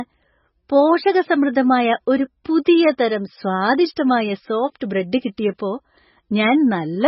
പോഷകസമൃദ്ധദമായ ഒരു പുതിയ തരം സ്വാദിഷ്ടമായ സോഫ്റ്റ് ബ്രെഡ് കിട്ടിയപ്പോ ഞാൻ നല്ല